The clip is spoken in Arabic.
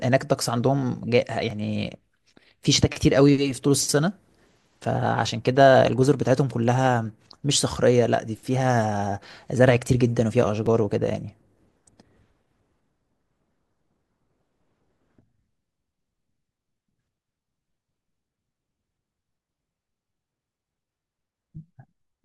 هناك الطقس عندهم جا- يعني في شتاء كتير قوي في طول السنه فعشان كده الجزر بتاعتهم كلها مش صخريه لا دي فيها زرع كتير جدا وفيها اشجار وكده يعني